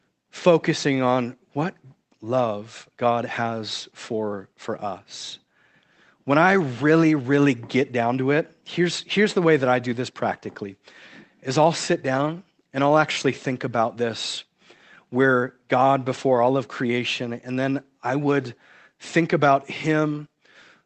focusing on what love God has for, for us. When I really, really get down to it, here's, here's the way that I do this practically, is I'll sit down and I'll actually think about this, where God before all of creation, and then I would think about him